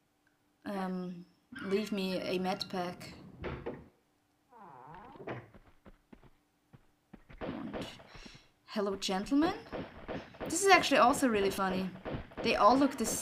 um, leave me a med pack. hello, gentlemen. This is actually also really funny. They all look the